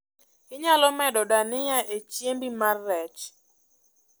Inyalo medo dania e chiembi mar rech